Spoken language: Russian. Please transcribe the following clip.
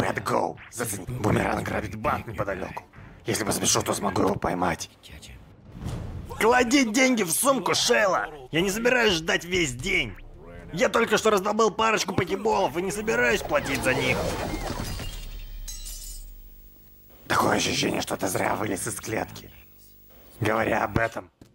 Bad Гоу. Зацени. Бумеранг грабит банк неподалеку. Если бы то смогу его поймать. Клади деньги в сумку, Шейла! Я не собираюсь ждать весь день. Я только что раздобыл парочку покеболов и не собираюсь платить за них. Такое ощущение, что ты зря вылез из клетки. Говоря об этом...